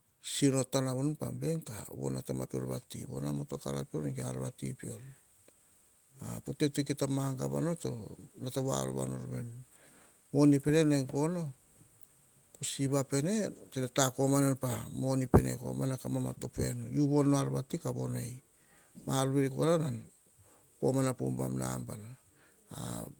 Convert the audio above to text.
Sino atama na van pa bank, ka von a taba peor vati. Von amoto kara ga ar vati peor po te ko kita magava nor to nata voa rava nor veni moni pene nene gono, po siva pene tsene takamana enu. Pa moni pene komana, ka mamatopo nu u von nu ar vati ka von ei ma ar veri komana po ubam na bana.